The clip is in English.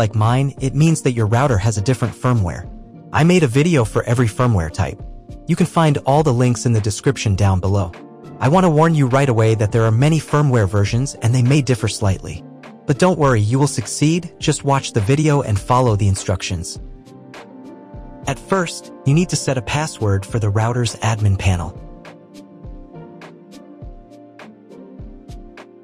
like mine, it means that your router has a different firmware. I made a video for every firmware type. You can find all the links in the description down below. I want to warn you right away that there are many firmware versions and they may differ slightly. But don't worry, you will succeed, just watch the video and follow the instructions. At first, you need to set a password for the router's admin panel.